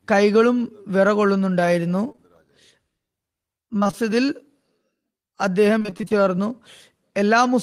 കൈകളും വിറകൊള്ളുന്നുണ്ടായിരുന്നു മസ്ജിദിൽ അദ്ദേഹം എത്തിച്ചേർന്നു എല്ലാ